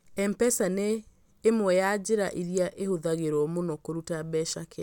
M-pesa nĩ ĩmwe ya njĩra iria ihũthagĩrũo mũno kũruta mbeca